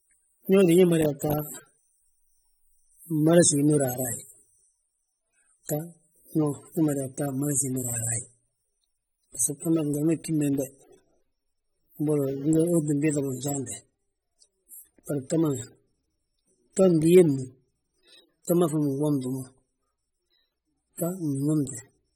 ño de, ñe mada yaa ta, mmada siimi raraaye, bta, ño mada yaa bta bmada siimi raraaye. Baso bta ma njali ma gim bembe, mboli uu tti biiŧa bi bsaante, bari bta ma, bta mgi yeb mo, bta ma faŋ ma ngi womtu mo. Bta bwomte,